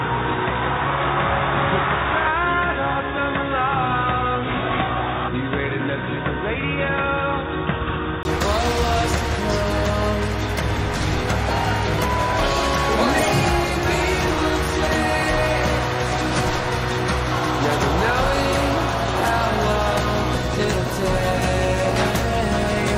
Radio.